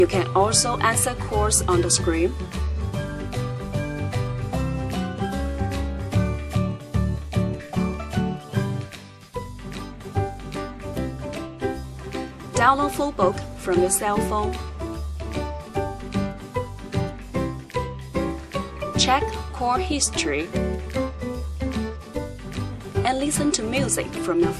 You can also answer calls on the screen. Download full book from your cell phone. Check call history and listen to music from your